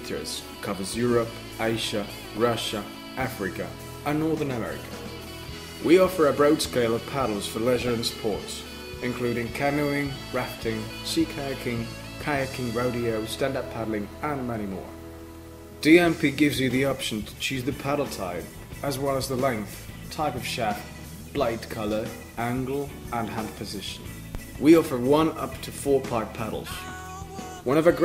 covers Europe, Asia, Russia, Africa, and Northern America. We offer a broad scale of paddles for leisure and sports, including canoeing, rafting, sea kayaking, kayaking, rodeo, stand-up paddling, and many more. TNP gives you the option to choose the paddle type, as well as the length, type of shaft, blade color, angle, and hand position. We offer one up to four pipe paddles. One of our